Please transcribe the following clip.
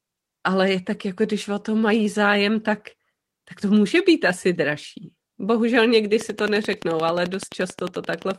ale je tak jako, když o to mají zájem, tak, tak to může být asi dražší. Bohužel někdy si to neřeknou, ale dost často to takhle funguje